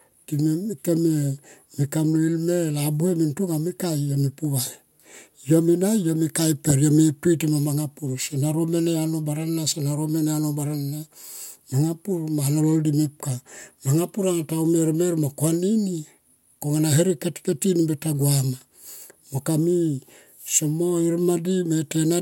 time kem me kamloi elme labue me tonga me kai me pu vai. Yo me nai yo me ka e per, yo me ptui temae manga pur. Sona ro mene ano bana na sona no mene ano barana. Manga pur nana lol di mepka. Manga pur anga ta u mermer ma ko ani konga na herek keti keti tagua mo kami somo e herma di mo etena